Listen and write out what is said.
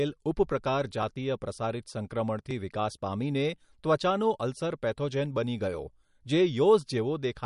ઉપપ્રકાર જાતીય પ્રસારિત સંક્રમણથી વિકાસ પામીને ત્વચાનો અલ્સર પેથોજેન બની ગયો, જે યૉઝ જેવો દેખાય